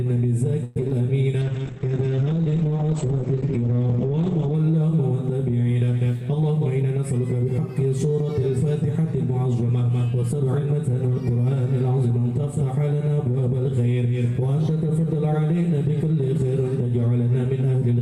النبي الزاك الأمين كذا هال وأصحاب الكرام ومولاهم والتابعين اللهم إنا نسألك بحق سورة الفاتحة المعظمة وسبع المثل القرآن العظيم